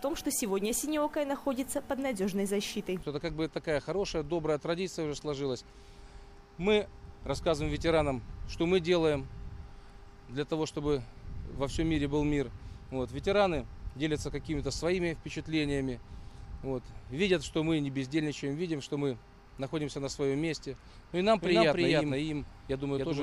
том, что сегодня Синеокая находится под надежной защитой. Кто-то как бы такая хорошая, добрая традиция уже сложилась. Мы рассказываем ветеранам, что мы делаем для того, чтобы во всем мире был мир. Вот. Ветераны делятся какими-то своими впечатлениями. Вот. Видят, что мы не бездельничаем, видим, что мы находимся на своем месте. Ну и нам приятно, и им приятно я думаю, тоже